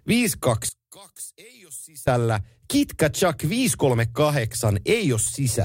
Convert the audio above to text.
522 ei ole sisällä, Kitka Chuck 538 ei ole sisällä.